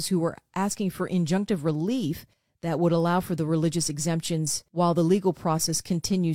who were asking for injunctive relief that would allow for the religious exemptions while the legal process continues